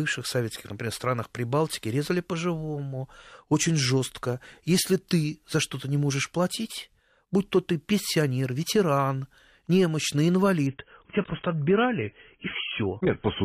бывших советских, например, странах Прибалтики, резать врезали по-живому, очень жестко. Если ты за что-то не можешь платить, будь то ты пенсионер, ветеран, немощный, инвалид, у тебя просто отбирали и все. Нет, по суду